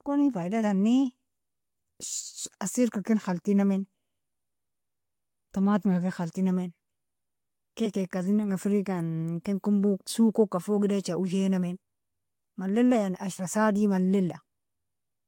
faidatani aserka ken khaltinamin, tamatimka ken khaltinamin, kikika adlinga firgekan ken kombo sowko foga edija oshinamin mailia yani ashra sadji mailila.